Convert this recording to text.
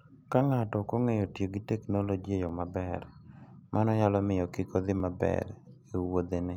Ka ng'ato ok ong'eyo tiyo gi teknoloji e yo maber, mano nyalo miyo kik odhi maber e wuodhene.